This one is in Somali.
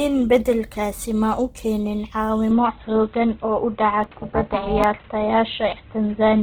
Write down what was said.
beddelkaasi ma uu keenin caawimo xoogan oo u dhaca kubbadda ciyaartayaasha Tanzania.